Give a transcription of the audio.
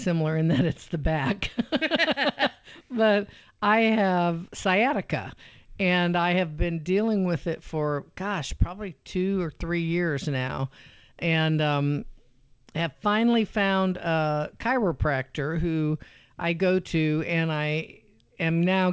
similar in that it's the back. but I have sciatica and I have been dealing with it for, gosh, probably two or three years now. And um, have finally found a chiropractor who I go to, and I am now